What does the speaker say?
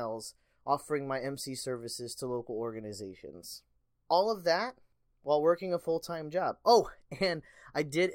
emails offering my MC services to local organizations. All of that while working a full time job. Oh, and I did